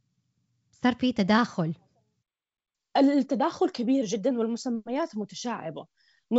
صار في تداخل التداخل كبير جدا والمسميات متشعبه